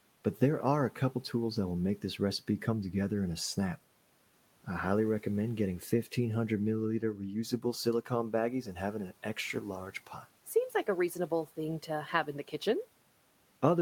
But there are a couple tools that will make this recipe come together in a snap. I highly recommend getting 1500 milliliter reusable silicone baggies and having an extra large pot. Seems like a reasonable thing to have in the kitchen. Other